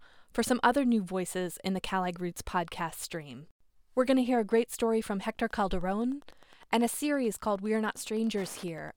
for some other new voices in the CalAg Roots podcast stream. We're going to hear a great story from Hector Calderon and a series called We Are Not Strangers Here